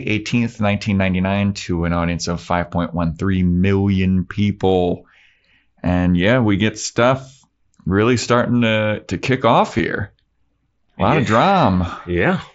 18th, 1999, to an audience of 5.13 million people. And yeah, we get stuff really starting to, to kick off here. A lot yeah. of drama. Yeah.